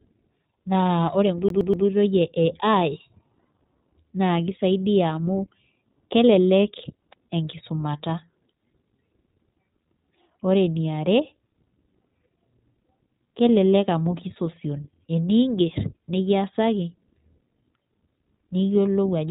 naa ore enkoitoi e AI naa kisaidia amu kelelek enkisumata ore eniare kelelek amu kisiosion eniigerr nikiasaki niyiolou ajo